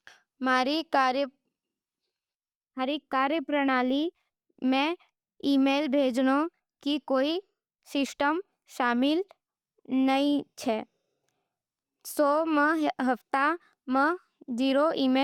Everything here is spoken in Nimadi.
मेरी कार्यप्रणाली में ईमेल भेजण कोई सिस्टम शामिल नईं सो मैं हफ्ता में जीरो ईमेल